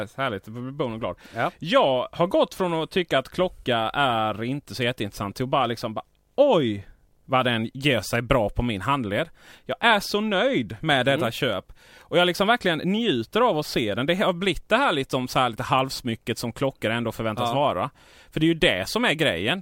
härligt, då blir Bono glad. Ja. Jag har gått från att tycka att klocka är inte så jätteintressant till att bara liksom, bara, oj! vad den ger sig bra på min handled. Jag är så nöjd med mm. detta mm. köp. Och jag liksom verkligen njuter av att se den. Det har blivit det här, liksom, så här lite halvsmycket som klockor ändå förväntas ja. vara. För det är ju det som är grejen.